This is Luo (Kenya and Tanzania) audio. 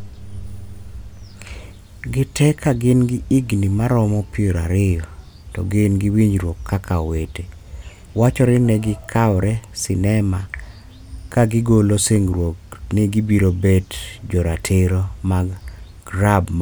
Gite ka gin gi higni ma romo piero ariyo to gin gi winjruok kaka owete, wachore ni negi kawre sinema ka gigolo singruok ni gibiro bet joratiro mag grub